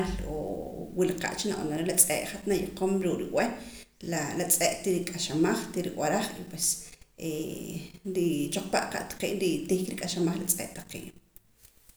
o wila qa' cha nab'anam reh la tz'e' hat nayoqom ruu' rib'eh la tz'e' tirik'axamaj tirib'araj y pues choqpa' qa' taqee' nritihka nrik'axamaj la tz'e' taqee'